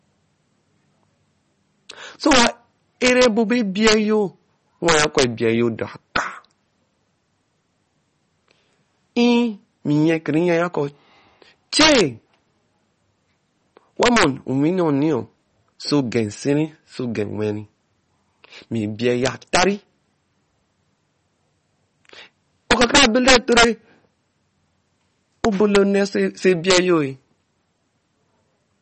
Sɛ owa e-rabo ebe ebi yo, we owa ya kɔ ebie yo dɔ akaa err mɛ nyyɛ kiri yaya kɔ che-i, owamɔ onwi ncnio sɛ ɔgɛ nsiri sɛ ɔgɛ nweri mɛ ebie yɛ atari. Oka kara bɛla etoro ebolo oneh oso ɛbiɛ yo-e.